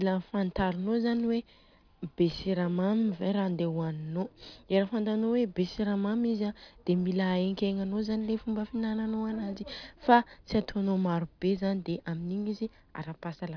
mila fantarinô zany hoe be siramamy ve le raha handeha hoaninô. Dia raha fantanô hoe be siramamy izy a dia mila aenkegnanô zany le fihinananô ananjy fa tsy atônao maro be zany dia amin'igny izy ara-pahasalamana